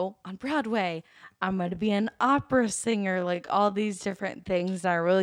on Broadway. I'm going to be an opera singer, like all these different things. And I really